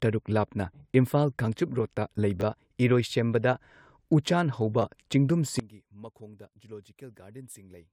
ꯇꯔꯨꯛ ꯂꯥꯞꯅ, ꯏꯝꯐꯥꯜ ꯀꯥꯡꯆꯨꯞ ꯔꯣꯗꯇ ꯂꯩꯕ ꯏꯔꯣꯏꯁꯦꯝꯕꯗ ꯎꯆꯥꯟ ꯍꯧꯕ ꯆꯤꯡꯗꯨꯝꯁꯤꯡꯒꯤ ꯃꯈꯣꯡꯗ ꯖꯨꯂꯣꯖꯤꯀꯦꯜ ꯒꯥꯔꯗꯦꯟꯁꯤꯡ ꯂꯩ꯫